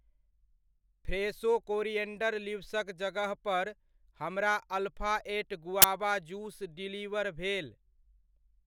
Fresho coriander लीव्सक जगह पर हमरा alpha eight guava juice deliver भेल।